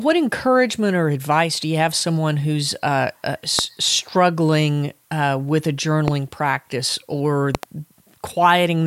what encouragement or advice do you have someone who's uh, uh, s- struggling uh, with a journaling practice or quieting